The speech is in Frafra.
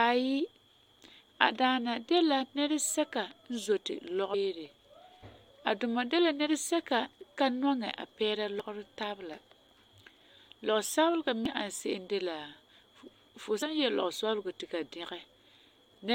aai a daana de la nɛresɛka n zoti lɔgerɔ peere, a duma de la nɛresɛka n ka nɔŋɛ a pɛɛra lɔgerɔ tabela. Lɔgesabelega me n ani se'em de la, fu san yɛ lɔgesɔbelɔ ti ka dɛgɛ,